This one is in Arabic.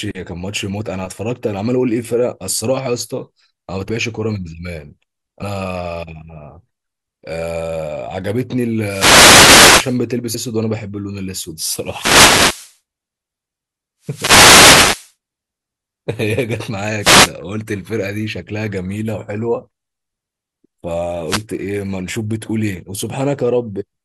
كان ماتش موت انا اتفرجت انا عمال اقول ايه فرق الصراحه يا اسطى انا ما بتابعش كوره من زمان انا آه عجبتني ال- الفرقة دي عشان بتلبس اسود وانا بحب اللون الاسود الصراحة هي جت معايا كده قلت الفرقة دي شكلها جميلة وحلوة فقلت ايه ما نشوف بتقول ايه وسبحانك يا رب